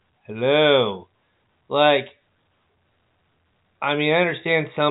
hello. Like I mean, I understand some